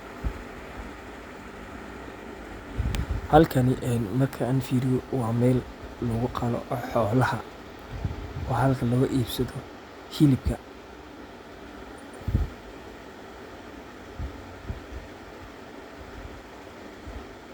Halkani markan firiyo wa mel laguqalo xoolaha, wa mel laguibiyo xilibka,